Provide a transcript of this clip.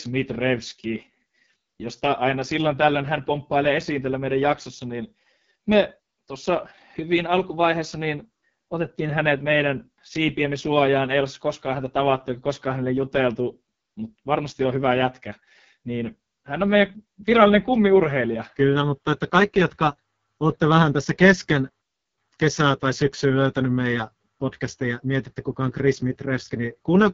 Mitrevski, josta aina silloin tällöin hän pomppailee esiin tällä meidän jaksossa, niin me tuossa hyvin alkuvaiheessa niin otettiin hänet meidän siipiemme suojaan, ei olisi siis koskaan häntä tavattu eikä koskaan hänelle juteltu, mutta varmasti on hyvä jätkä, niin hän on meidän virallinen kummiurheilija. Kyllä, mutta että kaikki, jotka olette vähän tässä kesken kesää tai syksyä löytänyt meidän podcastia ja mietitte, kuka on Chris Mitrevski, niin kuunnelkaa